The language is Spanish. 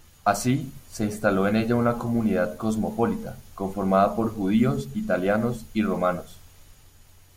Así, se instaló en ella una comunidad cosmopolita, conformada por judíos, italianos y romanos.